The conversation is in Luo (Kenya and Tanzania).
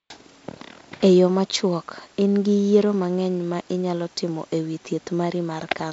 E yo machuok: In gi yiero mang�eny ma inyalo timo e wi thieth mari mar